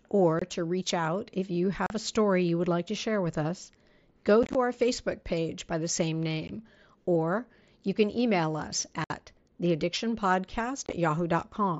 or to reach out if you have a story you would like to share with us go to our facebook page by the same name or you can email us at theaddictionpodcast at yahoo.com